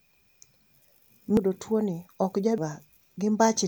tuoni okjabedoga gi mbachni